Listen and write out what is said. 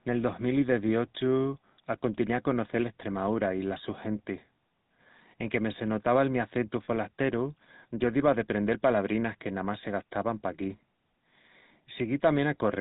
Nel dos mil i deziochu acontiné a conocel Estremaúra i las sus gentis. Enque me se notava'l mi acentu folasteru, yo diva a deprendel palabrinas que namás se gastavan paquí. Siguí tamién a correl